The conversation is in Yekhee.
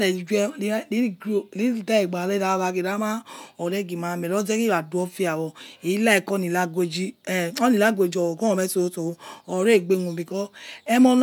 ra revai riregbare̱ erama oreghimameh roze̱ khiraduofiwoh he̱ like o̱ ni languagi oni languagi o̱ ghomeh sotso oregbe whome becor